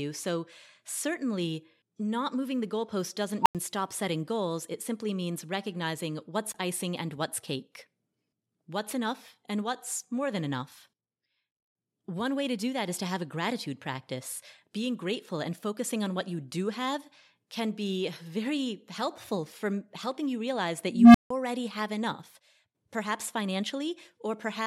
you. So certainly not moving the goalpost doesn't mean stop setting goals. It simply means recognizing what's icing and what's cake. What's enough and what's more than enough. One way to do that is to have a gratitude practice. Being grateful and focusing on what you do have can be very helpful for helping you realize that already have enough, perhaps financially or perhaps